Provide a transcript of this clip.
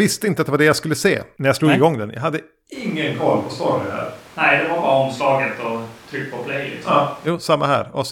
visste inte att det var det jag skulle se när jag slog Nej. igång den. Jag hade ingen koll på story här. Nej, det var bara omslaget och tryck på play liksom. Ja, jo, samma här. Och så